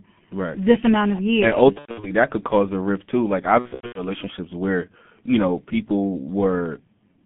right. this amount of years. And ultimately, that could cause a rift too. Like I've seen relationships where you know people were